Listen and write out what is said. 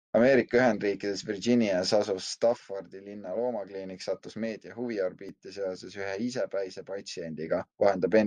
Ameerika Ühendriikides Virginias asuv Staffordi linna loomakliinik sattus meedia huviorbiiti seoses ühe isepäise patsiendiga, vahendab